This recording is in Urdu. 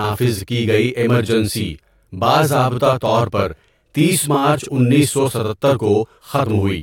نافذ کی گئی ایمرجنسی، باضابطہ طور پر تیس مارچ انیس سو ستتر کو ختم ہوئی۔